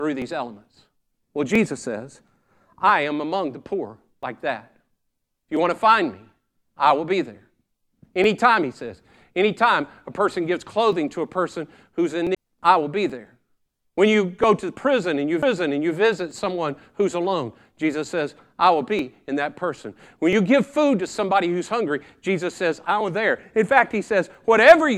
through these elements. Well, Jesus says, I am among the poor like that. If you want to find me, I will be there. Anytime, he says. Anytime a person gives clothing to a person who's in I will be there. When you go to the prison and you visit someone who's alone, Jesus says, I will be in that person. When you give food to somebody who's hungry, Jesus says, I am there. In fact, he says, Whatever